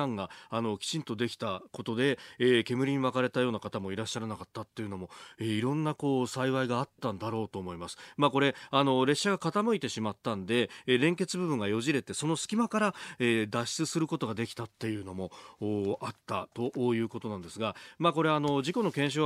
難が、あの、きちんとできたことで、えー、煙に巻かれたような方もいらっしゃらなかったっていうのも、えー、いろんな、こう、幸いがあったんだろうと思います。まあ、これ、あの、列車が傾いてしまったんで、えー、連結部分がよじれて、その隙間から、えー、脱出することができたっていうのも、おあったということなんですが、まあ、これ、あの、事故の検証